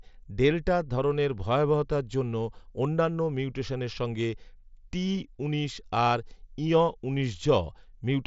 delta ধরনের ভয়াবহতার জন্য অন্যান্য মিউটেশনের সঙ্গে টি উনিশ আর ঞ উনিশ জ